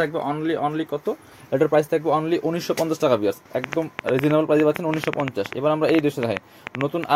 থাকবে only only কত এটার প্রাইস থাকবে অনলি উনিশশো পঞ্চাশ টাকা বিয়ার্স একদম রিজনেবল প্রাইস পাচ্ছেন উনিশশো পঞ্চাশ এবার আমরা এই ড্রেসটা দেখাই নতুন